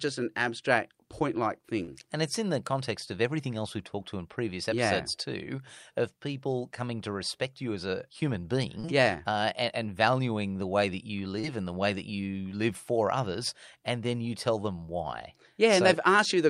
just an abstract point like thing. And it's in the context of everything else we've talked to in previous episodes, yeah. too, of people coming to respect you as a human being yeah. Uh, and, and, valuing the way that you live and the way that you live for others. And then you tell them why. Yeah, so, and they've asked you the